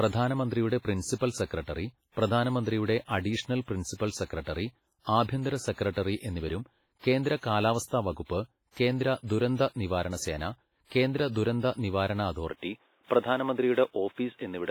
പ്രധാനമന്ത്രിയുടെ principal secretary, പ്രധാനമന്ത്രിയുടെ additional principal secretary, ആഭ്യന്തര സെക്രട്ടറി എന്നിവരും കേന്ദ്ര കാലാവസ്ഥാവകുപ്പ്, കേന്ദ്ര ദുരന്ത നിവാരണസേന, കേന്ദ്ര ദുരന്ത നിവാരണ അതോറിറ്റി, പ്രധാനമന്ത്രിയുടെ ഓഫീസ് എന്നിവിടങ്ങളിൽ